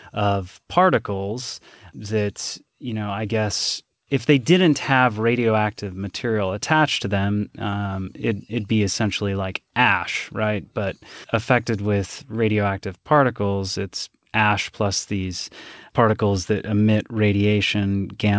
of particles that you know I guess if they didn't have radioactive material attached to them, um, it, would be essentially like ash, right? But affected with radioactive particles, it's ash plus these particles that emit radiation, gamma